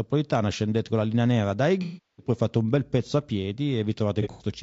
metropolitana, scendete con la linea nera ad Highgate, poi fate un bel pezzo a piedi e vi trovate in questo